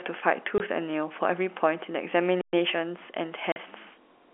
to fight tooth and nail for every point in examinations and tests